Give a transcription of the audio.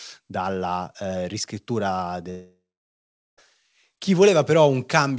dalla eh, riscrittura del, Chi voleva però un cambio